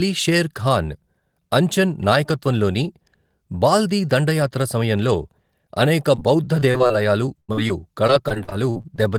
అలీ షేర్ ఖాన్ అంచన్ నాయకత్వంలోని బాల్టి దండయాత్ర సమయంలో అనేక బౌద్ధ దేవాలయాలు మరియు కళాఖండాలు